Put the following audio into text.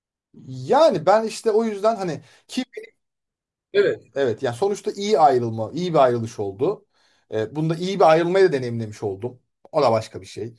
Yani ben işte o yüzden hani ki Evet yani sonuçta iyi ayrılma, iyi bir ayrılış oldu. E, bunda iyi bir ayrılmayı da deneyimlemiş oldum. O da başka bir şey.